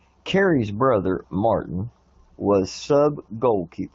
Carey's brother, Martin, was sub goalkeeper